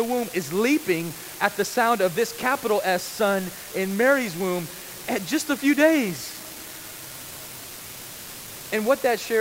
womb is leaping at the sound of this capital S son in Mary's womb at just a few days. And what that